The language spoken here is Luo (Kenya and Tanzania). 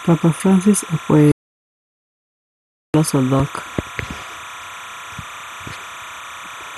Papa Francis okwayo loso dhok